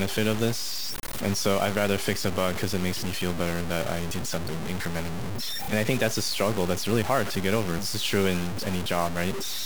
benefit of this. And so I'd rather fix a bug because it makes me feel better that I did something incrementally. And I think that's a struggle that's really hard to get over. This is true in any job, right?